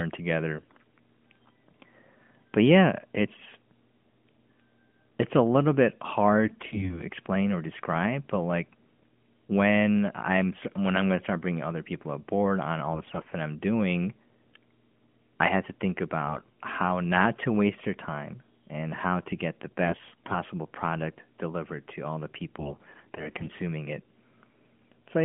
learn together. But yeah, it's it's a little bit hard to explain or describe, but like when I'm when I'm going to start bringing other people aboard on all the stuff that I'm doing, I have to think about how not to waste their time and how to get the best possible product delivered to all the people that are consuming it. So